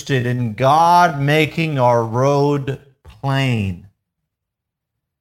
in God making our road plain